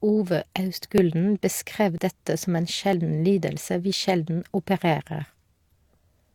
Ove Austgulen beskrev dette som en "sjelden lidelse vi sjelden opererer".